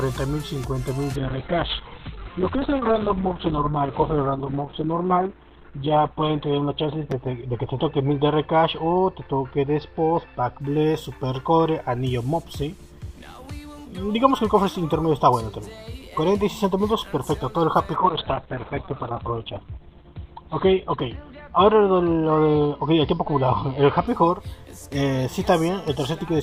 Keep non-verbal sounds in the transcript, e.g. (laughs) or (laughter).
40.000, 50.000 de recash. Lo que es el random mobs normal, el cofre random mobs normal, ya pueden tener una chance de, que te toque 1000 de recash o te toque después, pack bless, super core, anillo mobs, digamos que el cofre intermedio está bueno también. 40 y 60 minutos, perfecto. Todo el happy hour está perfecto para aprovechar. Ok, ok. Ahora lo de, ok, el tiempo acumulado. (laughs) El happy hour eh, sí está bien. El tercer ticket de